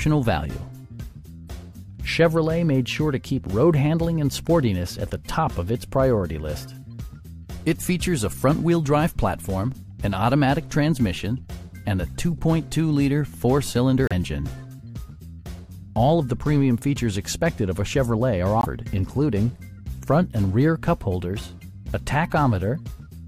value. Chevrolet made sure to keep road handling and sportiness at the top of its priority list. It features a front-wheel drive platform, an automatic transmission, and a 2.2-liter four-cylinder engine. All of the premium features expected of a Chevrolet are offered, including front and rear cup holders, a tachometer,